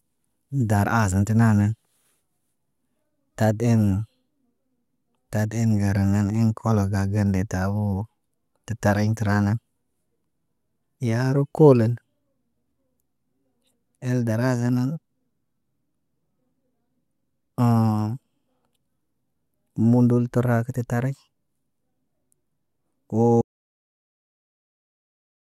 Mu dar aazən tə naanən, taɗ en taɗ en gara ŋgan in kolo gagen de tabowo. Tə tariɲ təranan, yaa rok koolon el darazen nanə oŋg mumbul təra kə tə tariɲ. Woo